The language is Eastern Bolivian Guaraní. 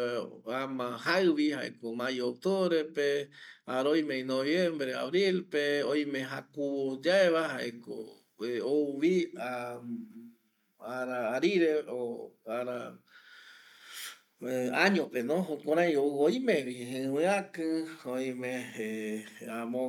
ama jaivi va novembre abril pe va jare oime vi jakuvoyeye va jaeko ara arire oime vi